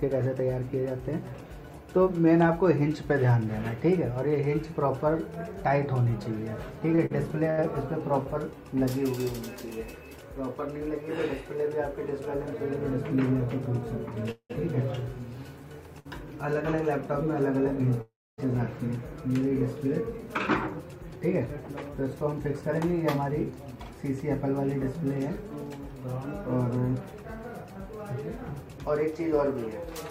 कैसे तैयार किए जाते हैं तो मेन आपको हिंच पे ध्यान देना है ठीक है और ये हिंच प्रॉपर टाइट होनी चाहिए ठीक है डिस्प्ले इस पर प्रॉपर लगी हुई होनी चाहिए प्रॉपर नहीं लगी तो डिस्प्ले भी आपके डिस्प्ले होगी तो डिस्प्ले भी आपकी टूट है ठीक है अलग अलग लैपटॉप में अलग अलग फीचर्स आते हैं मेरी डिस्प्ले ठीक है तो इसको हम फिक्स करेंगे ये हमारी सी सी एपल वाली डिस्प्ले है और और एक चीज़ और भी